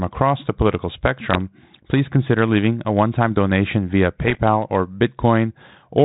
across the political spectrum, please consider leaving a one time donation via PayPal or Bitcoin or